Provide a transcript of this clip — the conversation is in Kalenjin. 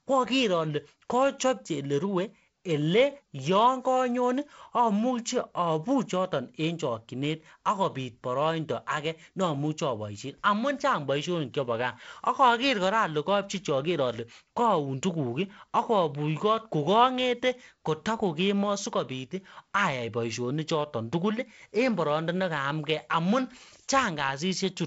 kwo ager ole kochopchi ele rue ele yoon konyon amuche abuch en chokyinet akopit poroindo age noomuche aboishen amun chang boishonik chepo gaa ak oger kora ale kopchechi oger ole kaun tuguk ii ak abuch kot ko kong'ete kotokokemoo sikopit ayai boishoni ni choto tugul ii en poroindo nekayam kee amun chang kasishe